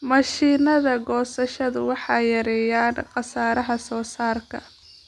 Mashiinnada goosashada waxay yareeyaan khasaaraha soosaarka.